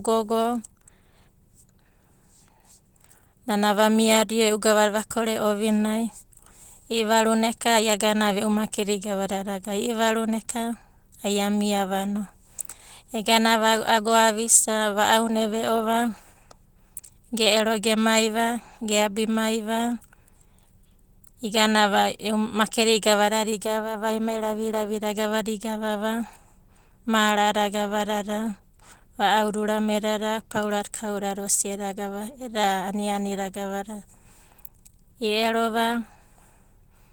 vugogo nana vumiadio e'u gavada vakore ovinai. I'ivaruna eka ai aganava e'u makedida gavadada agavava. I'ivaruna eka amiava no eganava ago avisa va'auna eve'o, ge'ero gemaiva, geabimaiva iganava e'u makedi da gavadada, igava, emai raviravida gavdada igava va. Marada gavadada, va'au da uname dada paurada kaudada osidi eda anianida gavadada. I'erova